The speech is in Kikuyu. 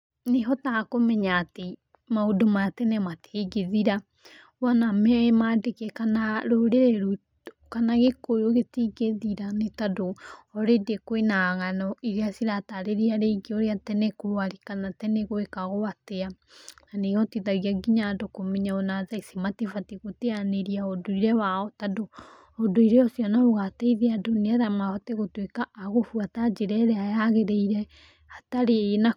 Nĩ hotaga kũmenya atĩ maũndũ ma tene matingĩthira wona me mandĩke kana rũrĩrĩ, kana gĩkũyũ gĩtingĩthira, nĩ tondũ already kwĩ na ngano ĩria ciratarĩria rĩngĩ ũrĩa tene kwarĩ kana tene gwekagwo atĩa, na nĩ ĩhotithagia nginya andũ kũmenya ona thaici matibatiĩ gũteanĩria ũndũire wao, tondũ ũndũire ũcio nĩ ũgateithia andũ nĩgetha mahote gũtũĩka agũbuata njĩra ĩria yagĩrĩire hatarĩ na